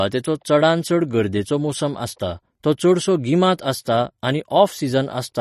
सुवातेचो चडांत चड गर्देचो मोसम आसता, तो चडसो गिमांत आसता आनी ऑफ सीझन आसता